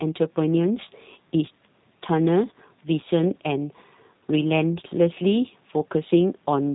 entrepreneurs is tunnel vision and relentlessly focusing on